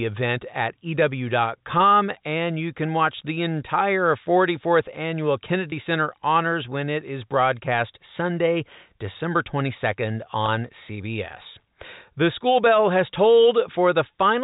event at EW.com, and you can watch the entire 44th Annual Kennedy Center Honors when it is broadcast Sunday, December 22nd on CBS. The school bell has tolled for the final